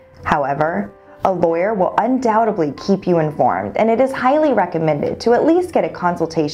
However, a lawyer will undoubtedly keep you informed, and it is highly recommended to at least get a consultation